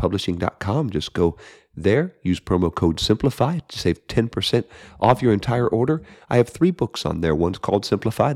pentecostalpublishing.com. Just go there, use promo code SIMPLIFY to save 10% off your entire order. I have three books on there. One's called Simplify,